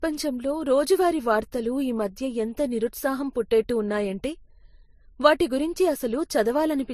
ప్రపంచంలో రోజువారీ వార్తలు ఈ మధ్య ఎంత నిరుత్సాహం పుట్టేట్టు ఉన్నాయంటే, వాటి గురించి అసలు చదవాలనిపించట్లేదు.